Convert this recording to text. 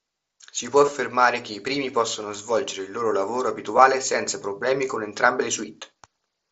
Si può affermare che i primi possono svolgere il loro lavoro abituale senza problemi con entrambe le suite.